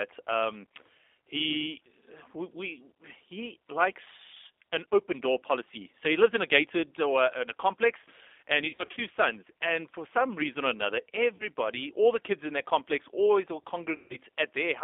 that. Um, he we, we he likes an open door policy. So he lives in a gated or in a complex, and he's got two sons. And for some reason or another, everybody, all the kids in their complex, always all congregates at their